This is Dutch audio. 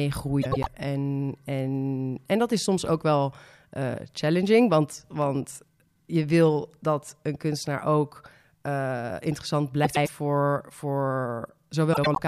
meegroeien. En, en, en dat is soms ook wel challenging, want, want je wil dat een kunstenaar ook interessant blijft voor, voor zowel een lokale